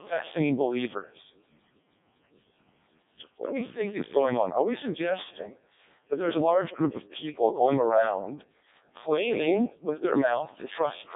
professing believers? What do we think is going on? Are we suggesting that there's a large group of people going around claiming with their mouth to trust